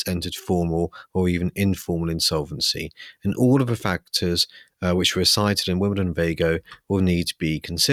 entered formal or even informal insolvency, and all of the factors uh, which were cited in Wimbledon Vago will need to be considered